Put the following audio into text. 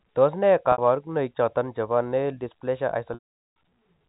Tos nee kabarunaik choton chebo Nail dysplasia , ?